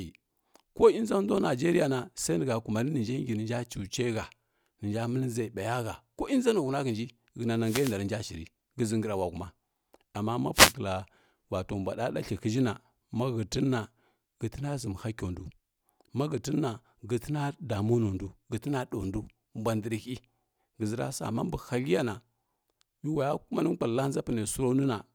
bay kə yndʒa ko nduja nigəria na sai nəha kumani nə hənja cucoi hanə nja məllə ndʒə baiya ha ko iynɗʒənu humna hənji hənananga na rənja shiri həʒə ngəra wa huma amma mo pukəlla mbwa ɗaɗa thlia hiʒhi na mo hətəna – hətəna ʒəmə hakyau ndw ma hətən na hətəna damu nə ndw hətəna ɗawo ndw mbwa ɗəghərə hi həʒə ra sa ma mbə hadləghə ya na mə waya kumani wallə pa nə swai ro nwi na